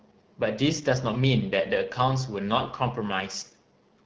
but this does not mean that the accounts were not compromised